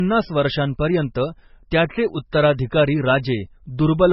पन्नास वर्षांपर्यंत त्याचे उत्तराधिकारी राजे दुर्बल